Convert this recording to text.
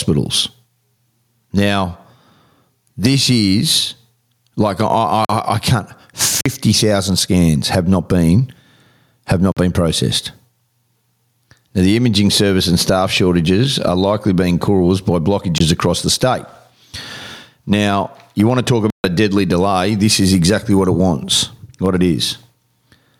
hospitals. Now, this is like I, I, I can't. Fifty thousand scans have not been have not been processed. Now, the imaging service and staff shortages are likely being caused by blockages across the state. Now, you want to talk about a deadly delay? This is exactly what it wants, what it is.